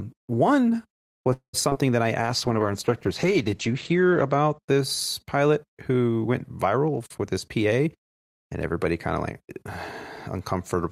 one was something that I asked one of our instructors. Hey, did you hear about this pilot who went viral for this PA? And everybody kind of like uncomfortably